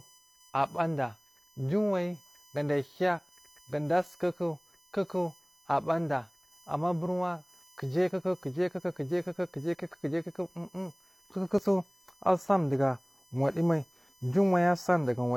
abari da jiwayi gada ahiya ga a sukuku, rowoku abada amma aburwa kujaiku kujaiku kujai ku um um kuku su asari du ga waddiyi mai jiyyi wai asari da ga